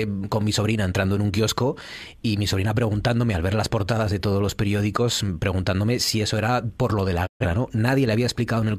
con mi sobrina entrando en un kiosco y mi sobrina preguntándome, al ver las portadas de todos los periódicos, preguntándome si eso era por lo de la guerra, ¿no? Nadie le había explicado en el